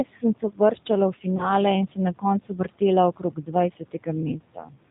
sem se uvrščala v finale in se na koncu vrtela okrog dvajsetega mesta.